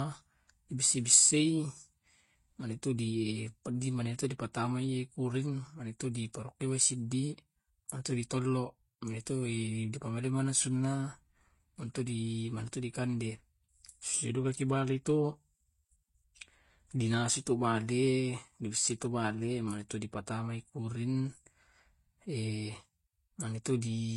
di bissa-bissai. Manintu ripatamai rikuring, manintui ripatamai wai siddi, manintui di tollo, manintoi di parai nasunna, manito manintoi dikande. sisidukengi bale to, dinasu to bale dinasu to bae, manitoi dipatamai rikuring, manitoi